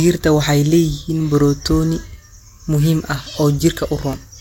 Digirta waxay leeyihiin borotiin muhiim ah oo jirka u roon.